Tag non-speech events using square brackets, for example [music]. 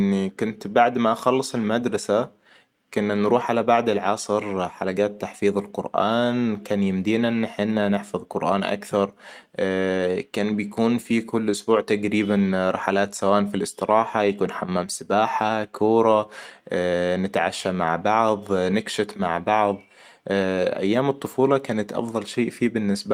إني كنت بعد ما أخلص المدرسة كنا نروح على بعد العصر حلقات تحفيظ القرآن كان يمدينا ان حنا نحفظ قرآن اكثر [hesitation] كان بيكون في كل اسبوع تقريبا رحلات سواء في الإستراحة يكون حمام سباحة, كوره, نتعشى مع بعض نكشت مع بعض أيام الطفولة كانت افضل شيء فيه بالنسبة